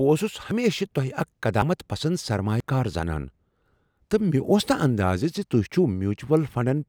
اوسُس ہمیشہٕ تۄہہ اکھ قدامت پسند سرمایہ کار زانان تہٕ مےٚ اوس نہٕ اندازٕہ ز تہۍ چھو میوچول فنڈن